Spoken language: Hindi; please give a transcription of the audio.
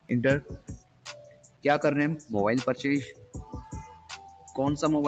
इंटर क्या कर रहे हैं मोबाइल परचेज कौन सा मोबाइल